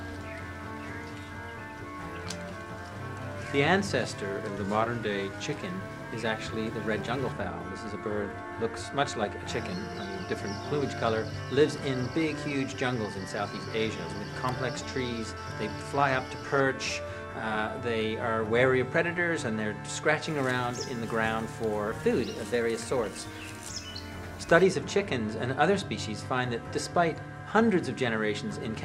The ancestor of the modern day chicken is actually the red jungle fowl. This is a bird, looks much like a chicken, a different plumage color, lives in big, huge jungles in Southeast Asia with complex trees. They fly up to perch, uh, they are wary of predators, and they're scratching around in the ground for food of various sorts. Studies of chickens and other species find that despite hundreds of generations in